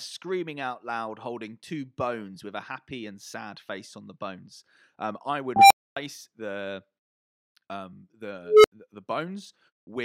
screaming out loud, holding two bones with a happy and sad face on the bones. Um, I would replace the um, the the bones